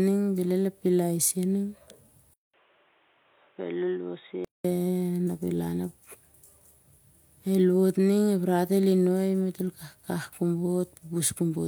bel el apilai isen ning ap el lolosh sen-ap el han ap el wot ning ep rat el inoi met el kahkah kobot. pupus kobot